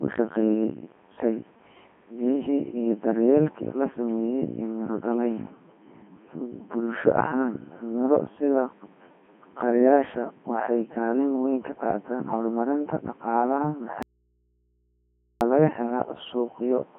u shaqeysay, biyihii iyo daryeelkii la sameeyeyna ay miro dhaliyeen. Bulsho ahaan, miro sida qareyaasha waxay kaalin weyn ka qaataan horumarinta dhaqaalaha maxalliga laga helaa suuqyo